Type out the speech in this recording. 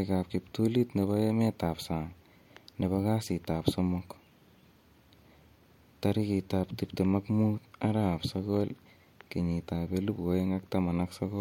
kiptulit nebo emetab sang nebo kasitab somok 25/09/2019: